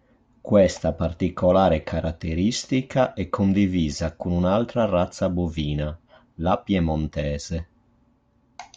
Questa particolare caratteristica è condivisa con un'altra razza bovina, la piemontese.